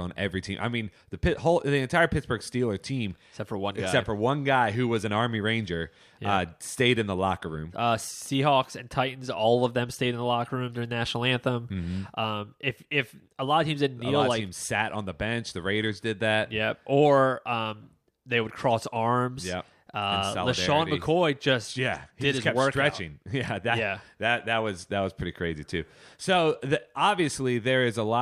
on every team. I mean, the pit, whole the entire Pittsburgh Steeler team, except for one, guy. except for one guy who was an Army Ranger, yeah. uh, stayed in the locker room. Uh, Seahawks and Titans, all of them stayed in the locker room during national anthem. Mm-hmm. Um, if if a lot of teams didn't kneel, a lot like, of teams sat on the bench. The Raiders did that. Yep. or um, they would cross arms. Yep. Uh, LeSean McCoy just yeah he did just his work stretching. Yeah, that yeah. that that was that was pretty crazy too. So the, obviously there is a lot